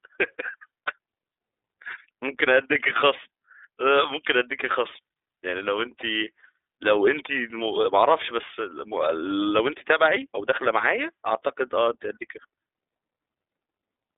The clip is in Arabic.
ممكن اديك خصم آه، ممكن اديك خصم يعني لو انت لو انت المو... ما اعرفش بس الم- لو انت تبعي او داخله معايا اعتقد اه